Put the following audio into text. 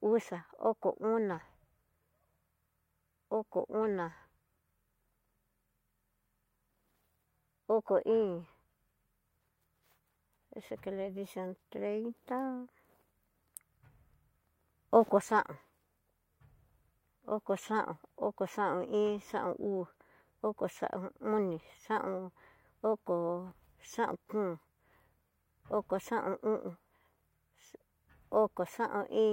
uxa, oko ona, oko íín asi le dicen treinta, oko xaon, oko xaun iin, xaun uu, oko xaon oni, oko xaun, oko xaun kom, oko xaon o'on, oko xaon iin